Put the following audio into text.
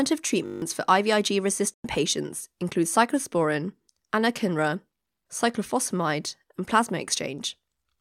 treatments for IVIG resistant patients include cyclosporin, anakinra, cyclophosphamide, and plasma exchange.